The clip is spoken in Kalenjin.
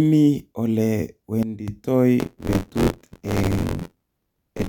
Iimii ole wenditoi betut eng